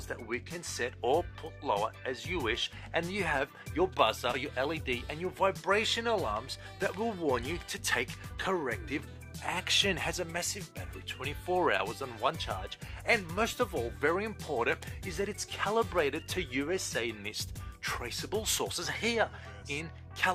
that we can set or put lower as you wish and you have your buzzer, your LED and your vibration alarms that will warn you to take corrective action has a massive battery 24 hours on one charge and most of all very important is that it's calibrated to USA NIST traceable sources here in